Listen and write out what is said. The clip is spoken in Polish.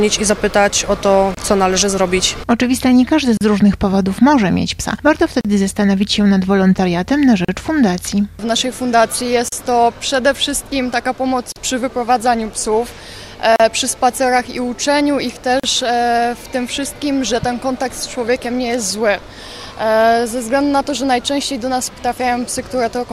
i zaprosić zapytać o to, co należy zrobić. Oczywiście nie każdy z różnych powodów może mieć psa. Warto wtedy zastanowić się nad wolontariatem na rzecz fundacji. W naszej fundacji jest to przede wszystkim taka pomoc przy wyprowadzaniu psów e, przy spacerach i uczeniu ich też e, w tym wszystkim, że ten kontakt z człowiekiem nie jest zły. E, ze względu na to, że najczęściej do nas trafiają psy, które tego